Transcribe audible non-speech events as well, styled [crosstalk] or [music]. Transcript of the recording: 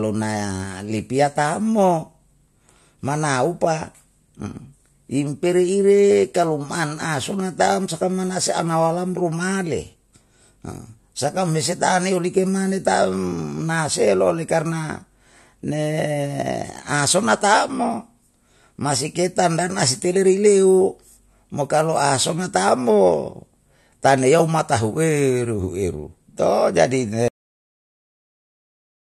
na lipia tam mo, mana aupa, [hesitation] impere ire kalu um an asoma tam saka mana se anam walam rumale. [hesitation] Saka umhese taneiyo like mane tam, maselo`oleh karna ne asoma tam mo. Masike tam dan asitelere li leo, mo kalu asoma tam mo, taniyau mata hueru hueru. [hesitation] Jadi [hesitation]